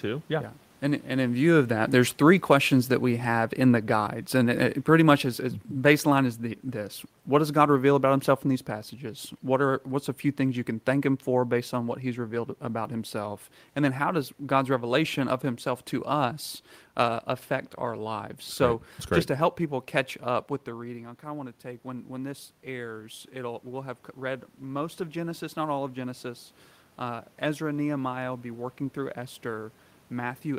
too. Yeah. yeah. And, and in view of that, there's three questions that we have in the guides, and it, pretty much as baseline is the, this: What does God reveal about Himself in these passages? What are what's a few things you can thank Him for based on what He's revealed about Himself? And then how does God's revelation of Himself to us uh, affect our lives? So just to help people catch up with the reading, I kind of want to take when when this airs, it'll we'll have read most of Genesis, not all of Genesis. Uh, Ezra, Nehemiah will be working through Esther. Matthew, and